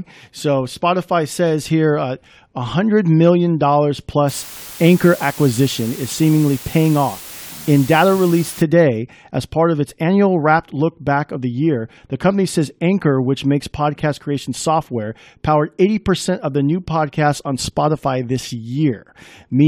So, Spotify says here uh, $100 million plus anchor acquisition is seemingly paying off. In data released today, as part of its annual wrapped look back of the year, the company says Anchor, which makes podcast creation software, powered 80% of the new podcasts on Spotify this year, meaning